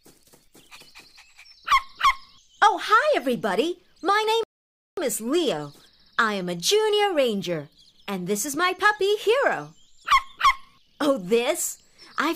Oh, hi, everybody. My name is Leo. I am a junior ranger, and this is my puppy, Hero. Oh, this? I